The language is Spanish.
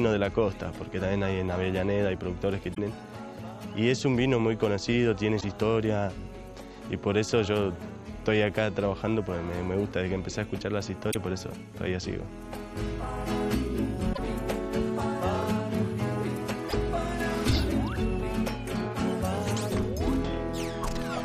de la costa, porque también hay en Avellaneda, hay productores que tienen. Y es un vino muy conocido, tiene su historia, y por eso yo estoy acá trabajando, porque me, me gusta, desde que empecé a escuchar las historias, por eso todavía sigo.